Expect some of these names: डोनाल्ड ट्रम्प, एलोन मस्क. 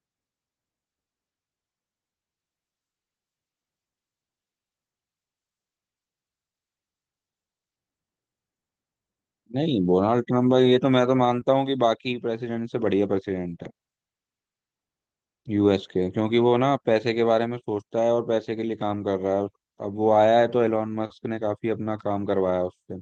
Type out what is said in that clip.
नहीं डोनाल्ड ट्रम्प भाई ये तो मैं तो मानता हूँ कि बाकी प्रेसिडेंट से बढ़िया प्रेसिडेंट है यूएस के क्योंकि वो ना पैसे के बारे में सोचता है और पैसे के लिए काम कर रहा है अब वो आया है तो एलोन मस्क ने काफी अपना काम करवाया उससे